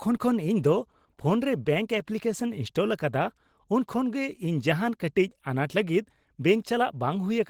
ᱠᱷᱚᱱ ᱤᱧ ᱫᱚ ᱯᱷᱳᱱ ᱨᱮ ᱵᱮᱝᱠ ᱮᱯᱞᱤᱠᱮᱥᱚᱱᱤᱧ ᱤᱱᱥᱴᱚᱞ ᱟᱠᱟᱫᱟ, ᱩᱱ ᱠᱷᱚᱱ ᱜᱮ ᱤᱧ ᱡᱟᱦᱟᱱ ᱠᱟᱹᱴᱤᱡ ᱟᱱᱟᱴ ᱞᱟᱹᱜᱤᱫ ᱵᱮᱝᱠ ᱪᱟᱞᱟᱜ ᱵᱟᱝ ᱦᱩᱭ